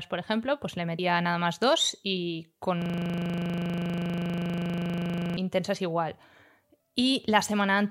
por ejemplo, pues le metía nada más dos y con intensas igual. Y la semana antes